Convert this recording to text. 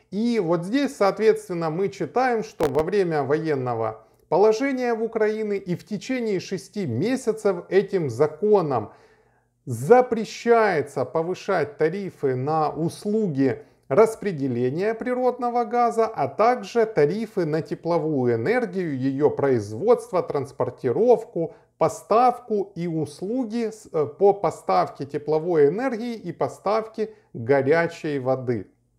И вот здесь, соответственно, мы читаем, что во время военного положения в Украине и в течение шести месяцев этим законом запрещается повышать тарифы на услуги распределение природного газа, а также тарифы на тепловую энергию, ее производство, транспортировку, поставку и услуги э, по поставке тепловой энергии и поставке горячей воды.